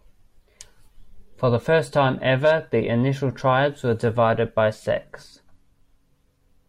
For the first time ever, the initial tribes were divided by sex.